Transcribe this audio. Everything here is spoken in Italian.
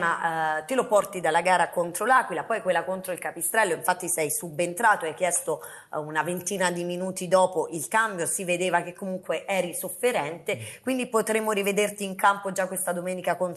problema eh, te lo porti dalla gara contro l'Aquila, poi quella contro il Capistrello, infatti sei subentrato, hai chiesto eh, una ventina di minuti dopo il cambio, si vedeva che comunque eri sofferente, mm. quindi potremo rivederti in campo già questa domenica contro